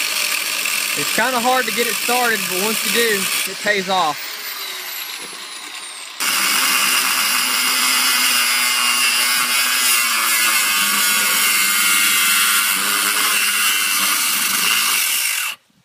It's kind of hard to get it started, but once you do, it pays off.